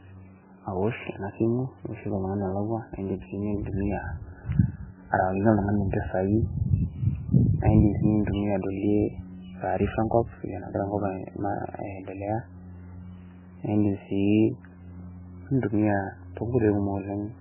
awosh ena simu niwoshoki oltung'ani olakua, nindim sii nintumia arewakinye oltung'ani impisai, nae indim sii nintumia adolie taarifa enkop vile negira enkop aindelea. Naake indim sii nintumia tonkoitoi kumok oleng'